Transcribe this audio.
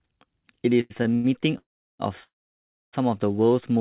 it is a meeting of some of the world's